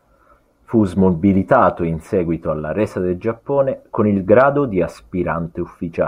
Fu smobilitato in seguito alla resa del Giappone con il grado di aspirante ufficiale.